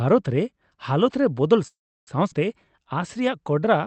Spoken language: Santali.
ᱵᱷᱟᱨᱚᱛ ᱨᱮ ᱦᱟᱞᱚᱛ ᱨᱮ ᱵᱚᱫᱚᱞ ᱥᱟᱶ ᱥᱟᱶᱛᱮ ᱟᱸᱥ ᱨᱮᱭᱟᱜ ᱠᱚᱰᱨᱟ